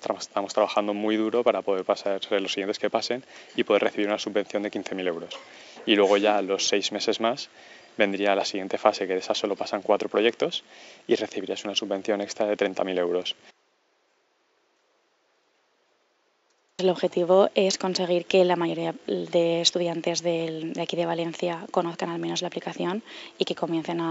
estamos trabajando muy duro para poder pasar los siguientes que pasen y poder recibir una subvención de 15.000 euros. Y luego ya los seis meses más vendría la siguiente fase, que de esa solo pasan cuatro proyectos, y recibirías una subvención extra de 30.000 euros. El objetivo es conseguir que la mayoría de estudiantes de aquí de Valencia conozcan al menos la aplicación y que comiencen